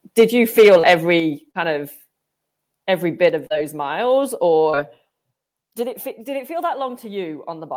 did you feel every kind of every bit of those miles, or did it did it feel that long to you on the